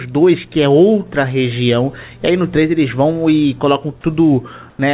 2, que é outra região, e aí no 3 eles vão e colocam tudo, né,